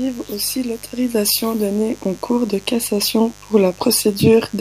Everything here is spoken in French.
aussi l'autorisation donnée en Cour de cassation pour la procédure